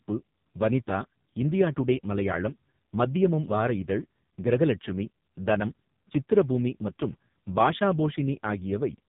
Vanitha, India Today Malayalam, Madhyamam வார இதழ், கிரகலட்சுமி, தனம், சித்திரபூமி மற்றும் பாஷாபோஷினி ஆகியவை